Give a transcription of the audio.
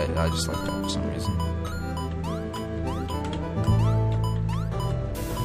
I just like that for some reason.